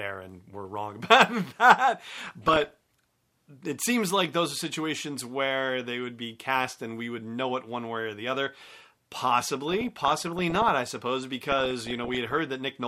there and were wrong about that. But it seems like those are situations where they would be cast and we would know it one way or the other. Possibly, possibly not, I suppose, because you know we had heard that Nick